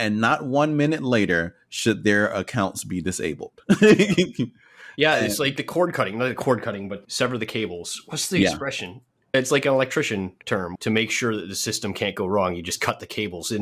and not one minute later should their accounts be disabled Yeah, it's like the cord cutting, not the cord cutting, but sever the cables. What's the yeah. expression? It's like an electrician term to make sure that the system can't go wrong. You just cut the cables